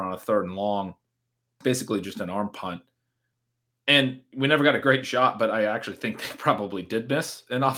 on a third and long, basically just an arm punt. And we never got a great shot, but I actually think they probably did miss an